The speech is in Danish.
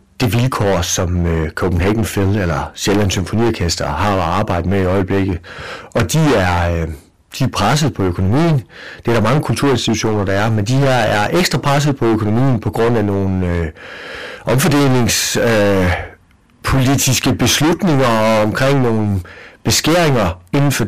det vilkår, som øh, Copenhagen Phil eller Sjællands Symfoniorkester har at arbejde med i øjeblikket. Og de er, øh, de er presset på økonomien. Det er der mange kulturinstitutioner, der er, men de her er ekstra presset på økonomien på grund af nogle øh, omfordelingspolitiske øh, politiske beslutninger og omkring nogle øh, beskæringer inden for